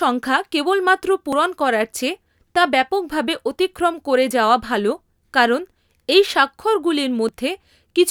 সংখ্যা কেবলমাত্র পূরণ করার চেয়ে তা ব্যাপকভাবে অতিক্রম করে যাওয়া ভাল কারণ এই স্বাক্ষরগুলির মধ্যে কিছু